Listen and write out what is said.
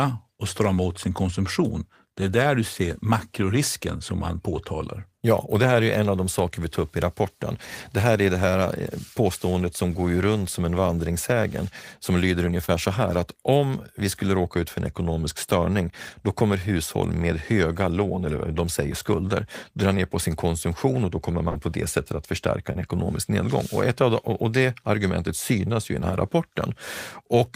och strama åt sin konsumtion. Det är där du ser makrorisken som man påtalar. Ja, och det här är en av de saker vi tar upp i rapporten. Det här är det här eh, påståendet som går ju runt som en vandringssägen som lyder ungefär så här att om vi skulle råka ut för en ekonomisk störning, då kommer hushåll med höga lån, eller de säger skulder, dra ner på sin konsumtion och då kommer man på det sättet att förstärka en ekonomisk nedgång. Och, ett av de, och det argumentet synas ju i den här rapporten. Och